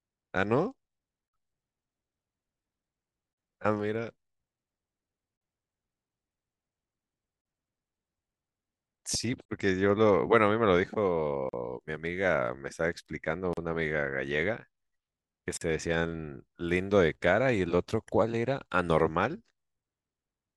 Ah, ¿no? Ah, mira, sí, porque yo lo, bueno, a mí me lo dijo mi amiga, me estaba explicando una amiga gallega, que se decían lindo de cara y el otro, ¿cuál era? Anormal.